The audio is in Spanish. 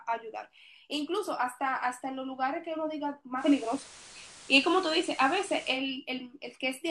a ayudar. Incluso hasta, hasta en los lugares que uno diga más peligroso. Y como tú dices, a veces el, el, el que es de